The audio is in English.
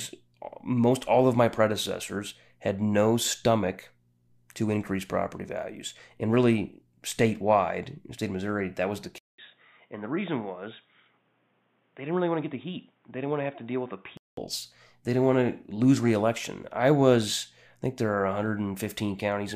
most all of my predecessors had no stomach to increase property values. And really, statewide, in the state of Missouri, that was the case. And the reason was they didn't really want to get the heat. They didn't want to have to deal with appeals. They didn't want to lose reelection. I was, I think there are 115 counties in